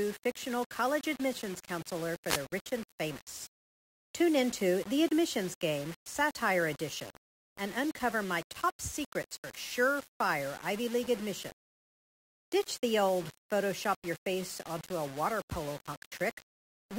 fictional college admissions counselor for the rich and famous. Tune into The Admissions Game Satire Edition and uncover my top secrets for surefire Ivy League admission. Ditch the old Photoshop your face onto a water polo hunk trick.